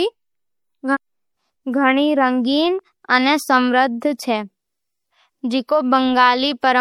घणो रंगीन अने समृद्ध छे जिको बंगाली